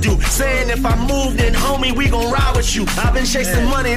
do. Saying if I move, then homie, we gon' ride with you. I've been chasing money,